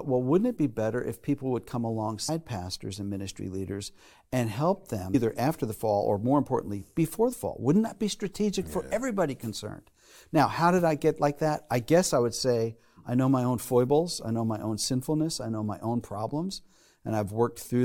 well, wouldn't it be better if people would come alongside pastors and ministry leaders and help them either after the fall or more importantly, before the fall? Wouldn't that be strategic yeah. for everybody concerned? Now, how did I get like that? I guess I would say I know my own foibles, I know my own sinfulness, I know my own problems, and I've worked through